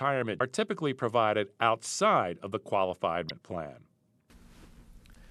retirement are typically provided outside of the qualified plan.